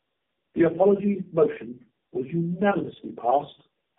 The apology motion was unanimously passed